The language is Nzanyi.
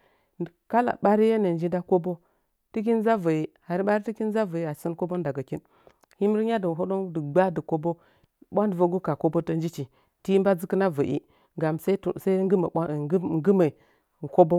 kala ɓariye nə’a’ nji nda kobo tɨkin dzɨuwa avə’i hari ɓari nikin dzɨuwa və’i achi sən koban nda gəkin hin rt-ng yadɨ hiɗəung dɨgba dɨ kobo ɓwandɨvəgu ka kobotə njidi ti mba dzakin ə a və’i nggam sai “tu – nggɨmə-sai nggɨmə koboung